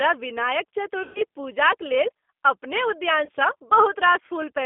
विनायक चतुर्थी पूजाक लेल अपने उद्यानसँ बहुत रास फूल